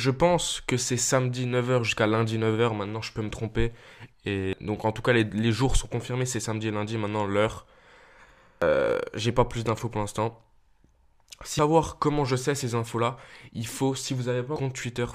pense que c'est samedi 9h jusqu'à lundi 9h. Maintenant, je peux me tromper. Et donc en tout cas, les, jours sont confirmés. C'est samedi et lundi. Maintenant, l'heure. Euh, j'ai pas plus d'infos pour l'instant. Si savoir comment je sais ces infos-là, il faut, si vous n'avez pas compte Twitter,